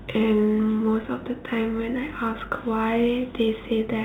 and most of the time when I ask why they say that